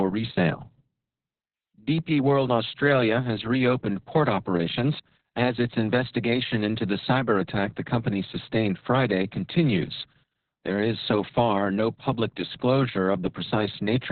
resale. DP World Australia has reopened port operations as its investigation into the cyber attack the company sustained Friday continues. There is so far no public disclosure of the precise nature